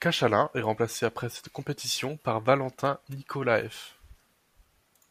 Kachalin est remplacé après cette compétition par Valentin Nikolaev.